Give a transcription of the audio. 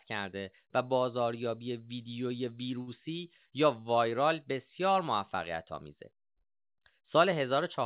کرده و بازاریابی ویدیوی ویروسی یا وایرال بسیار موفقیت آمیزه. سال